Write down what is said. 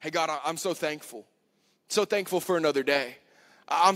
Hey, God, I, am so thankful. So thankful for another day. I'm